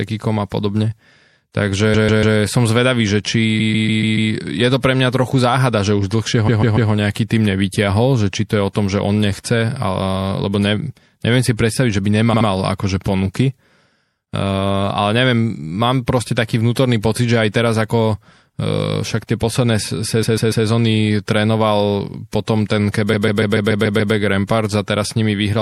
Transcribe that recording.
Sekikom a podobne. Takže som zvedavý, že či je to pre mňa trochu záhada, že už dlhšie ho nejaký tým nevyťahol, že či to je o tom, že on nechce, ale, lebo ne, neviem si predstaviť, že by nemal akože ponuky. Uh, ale neviem, mám proste taký vnútorný pocit, že aj teraz ako uh, však tie posledné sezóny trénoval potom ten Quebec Rampards a teraz s nimi vyhral